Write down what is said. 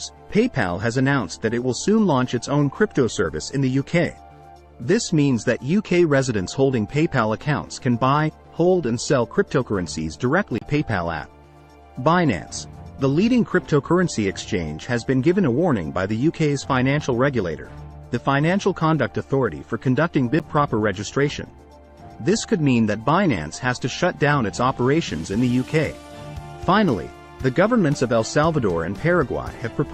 PayPal has announced that it will soon launch its own crypto service in the UK. This means that UK residents holding PayPal accounts can buy, hold and sell cryptocurrencies directly the PayPal app. Binance, the leading cryptocurrency exchange has been given a warning by the UK's financial regulator, the Financial Conduct Authority for conducting without proper registration. This could mean that Binance has to shut down its operations in the UK. Finally, the governments of El Salvador and Paraguay have